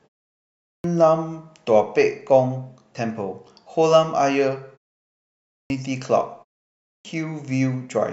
Hoon Lam Tua Pek Kong Temple Kolam Ayer Community Club Hillview Drive